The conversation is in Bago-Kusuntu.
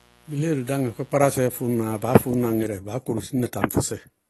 Biléedi dáŋɛ, kpápkárásɛɛ fʋñ naá yá, baá fʋñna ŋɩrɛ, baá korosi na taŋfʋsɛ.